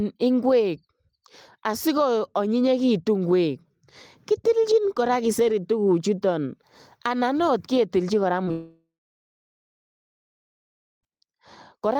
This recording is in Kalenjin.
inkwek asikoonyinyekitun inkwek, kitilchin koraa kiseri tuguchuton anan oot ketilchi koraa